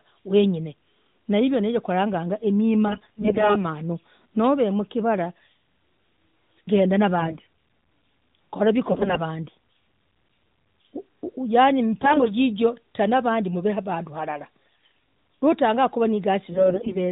weng'in naiv noo kulagaga himimah midamaduu no veemkivalah gendanavadii kalivikoko navandii yani mpangoo jijoo bagaa navandii no tangaa higasii yoyoyo ivezah